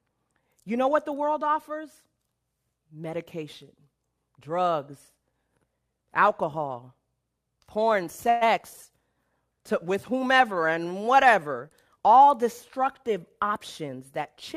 You know what the world offers? Medication, drugs, alcohol, porn, sex, to, with whomever and whatever all destructive options that chip